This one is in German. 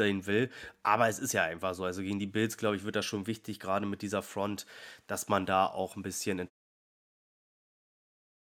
sehen will. Aber es ist ja einfach so. Also gegen die Bills, glaube ich, wird das schon wichtig, gerade mit dieser Front, dass man da auch ein bisschen Entlastung von, von, von